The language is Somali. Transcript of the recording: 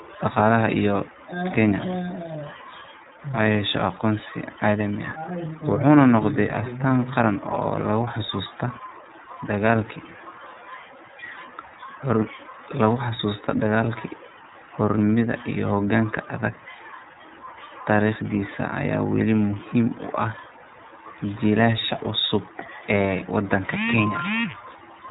dhaqaalaha, iyo helitaanka aqoonsi caalami ah ee Kenya. Wuxuu noqday astaan qaran oo loogu xasuusto dagaalkii xorriyadda, hoggaan adag, iyo dhismaha qaranimada Kenya. Taariikhdiisa weli waxay muhiim u tahay jiilasha cusub ee Kenya, waxaana lagu xusuustaa hoggaan geesi ah iyo waddaniyad dhab ah.